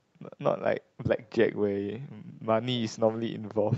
not like like Jack way money is normally involved